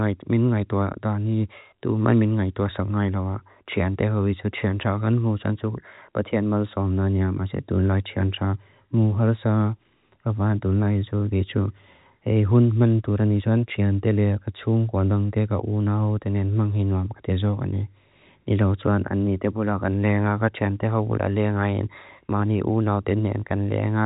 áitú át táni tú man min áitú át sá ngái láuá.